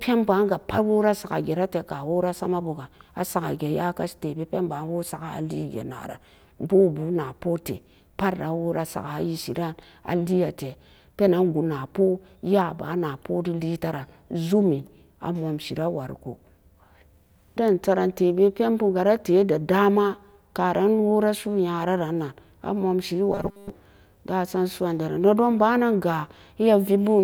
pen ba ga pat a saki a jerilee wora sama bu ga a sakaa jee e ya'a kashi tebee pen ba a lee jee na ran boobu na pootee a saka isi ree a tee a tee peenan gu'a na poo yaaa ban na pooe lee tee ran e jumetee a momsi e wari ko pan den saran tebee pen boo saren e da dama an wora su'u nyararan nan a momsi wariko dasam su'uandoran nee don bu ree ga e a vebu